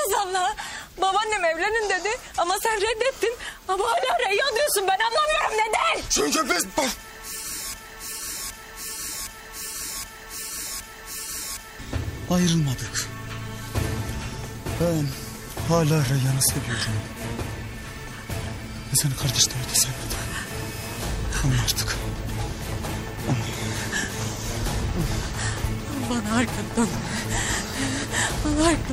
anla. Babaannem evlenin dedi ama sen reddettin. Ama hala Reyyan diyorsun ben anlamıyorum neden? Çünkü biz bo Ayrılmadık. Ben hala Reyyan'ı seviyorum. Ve seni kardeşten öte sevmedim. Aman artık. Aman. Bana arkanı dönme. Bana arkanı